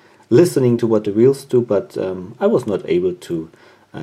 listening to what the wheels do, but um, I was not able to uh,